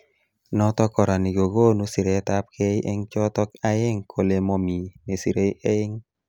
Notok kora nekikonu siret ab kei eng chotok aeng kole momi nesirei eng